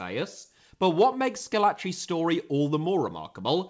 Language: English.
Matthäus. But what makes Schillaci's story all the more remarkable